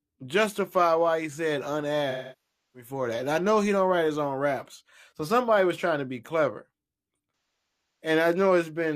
justify why he said unass before that. And I know he don't write his own raps. So somebody was trying to be clever. And I know it's been